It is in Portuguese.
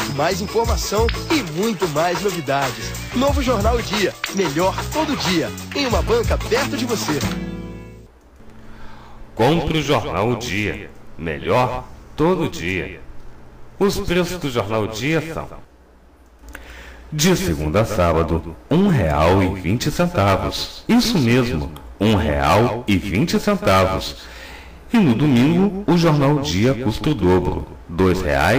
mais informação e muito mais novidades. Novo Jornal O Dia. Melhor todo dia. Em uma banca perto de você. Compre o jornal O Dia. Melhor todo dia. Os preços do jornal O Dia são: de segunda a sábado, R$ 1,20. Isso mesmo, R$ 1,20. E no domingo, o jornal Dia custa o dobro, R$